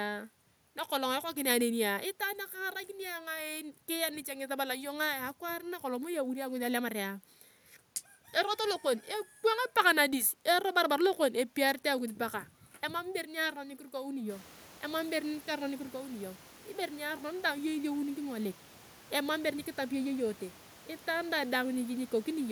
nakolong ekokinea nenia, itaan ni kengarakini ayong en, kiyani changesi tabala, iyonga akwaar nakolong mou ebunio akuj alemarea, evot lakon ekwang paka nadis, ebarabar lokon epiarit akuj paka. Emam ibere niarunon nikirukouni iyong, emam ibere nikarunon nikirukouni iyong. ibere ni arunon daang iyong iseuni kingolik. Emam ibere nikitapi iyong yeyote. itaan daang rikokini